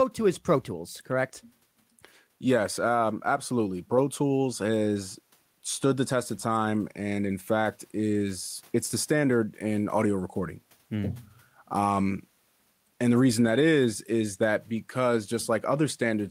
go to is Pro Tools, correct? Yes, um, absolutely. Pro Tools has stood the test of time, and in fact, is it's the standard in audio recording. Mm. Um, and the reason that is is that because just like other standards